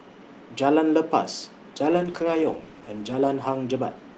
Jalan Lepas Jalan Kerayong and Jalan Hang Jebat